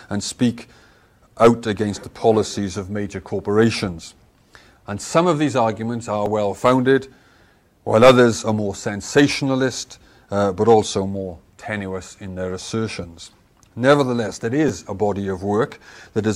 and speak out against the policies of major corporations. And some of these arguments are well founded, while others are more sensationalist, uh, but also more tenuous in their assertions. Nevertheless, there is a body of work that has